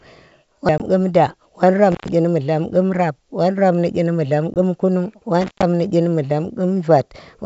whon rap ni qinmut qum kuunung, whon rap ni